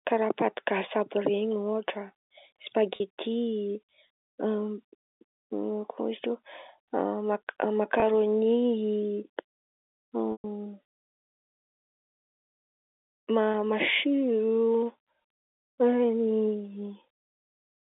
karà paty gasy iren̈y ôhatra: spagety ino koa zin̈y, makarôny, masiro,